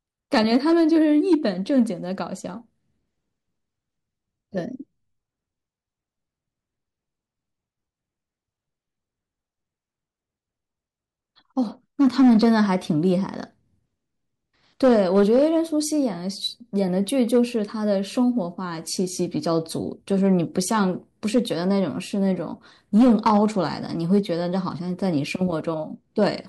感觉他们就是一本正经的搞笑。对，哦，那他们真的还挺厉害的。对，我觉得任素汐演的戏演的剧就是她的生活化气息比较足，就是你不像不是觉得那种是那种硬凹出来的，你会觉得这好像在你生活中，对，